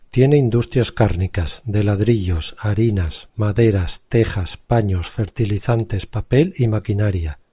Tiene industrias cárnicas, de ladrillos, harinas, maderas, tejas, paños, fertilizantes, papel y maquinaria.